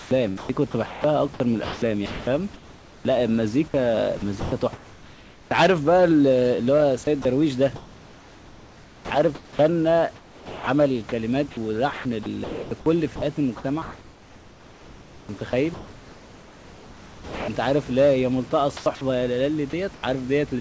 الافلام دي كنت بحبها اكتر من الافلام يعني فاهم لا المزيكا المزيكا تحفة انت عارف بقى ال- اللي هو سيد درويش ده انت عارف غنى عمل الكلمات ولحن ل- لكل فئات المجتمع متخيل يعني انت عارف لا يا ملتقى الصحبه يا لالي ديت عارف ديت